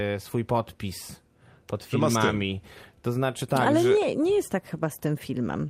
e, swój podpis pod filmami. To znaczy tak, Ale że... nie, nie jest tak chyba z tym filmem